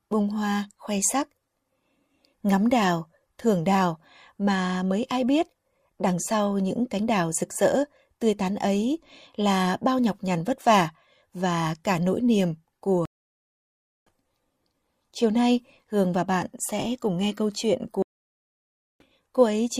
bung hoa, khoe sắc. Ngắm đào, thưởng đào mà mới ai biết, đằng sau những cánh đào rực rỡ, tươi tắn ấy là bao nhọc nhằn vất vả và cả nỗi niềm của Chiều nay, Hương và bạn sẽ cùng nghe câu chuyện của Cô ấy chia